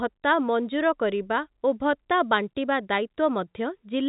ଭତ୍ତା ମଞ୍ଜୁର କରିବା ଓ ଭତ୍ତା ବାଣ୍ଟିବା ଦାୟିତ୍ଵ ମଧ୍ୟ